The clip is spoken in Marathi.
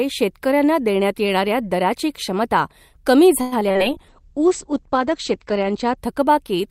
शेतकर्यांना देण्यात येणाऱ्या दराची क्षमता कमी झाल्याने ऊस उत्पादक शेतकऱ्यांच्या थकबाकीत